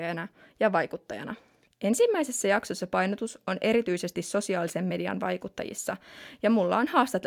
ja vaikuttajana. Ensimmäisessä jaksossa painotus on erityisesti sosiaalisen median vaikuttajissa, ja mulla on haastateltavana